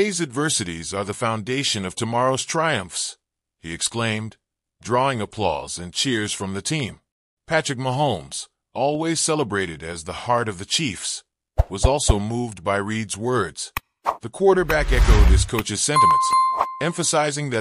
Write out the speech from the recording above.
adversities are the foundation of tomorrow's triumphs, he exclaimed, drawing applause and cheers from the team. Patrick Mahomes, always celebrated as the heart of the Chiefs, was also moved by Reid's words. The quarterback echoed his coach's sentiments, emphasizing that